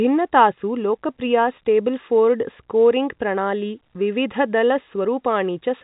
भिन्नतासु लोकप्रिया स्टेबलफोर्ड स्कोरिङ्ग्प्र णाली, विविधदल स्वरूपाणि च